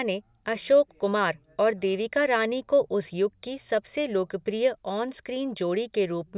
ने अशोक कुमार और देविका रानी को उस युग की सबसे लोकप्रिय ऑन स्क्रीन जोड़ी के रूप